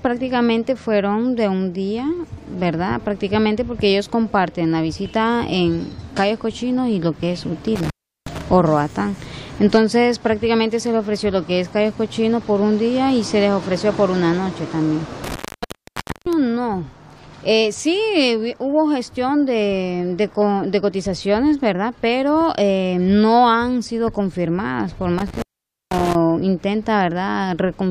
prácticamente fueron de un día, ¿verdad? Prácticamente porque ellos comparten la visita en callos cochinos y lo que es Utila o Roatán. Entonces, prácticamente se les ofreció lo que es callos cochinos por un día y se les ofreció por una noche también. no eh, sí, hubo gestión de, cotizaciones, ¿verdad? Pero eh, no han sido confirmadas, por más intenta, ¿verdad?,